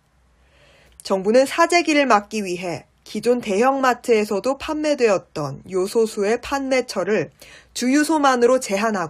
정부는 사재기를 막기 위해 기존 대형마트에서도 판매되었던 요소수의 판매처를 주유소만으로 제한하고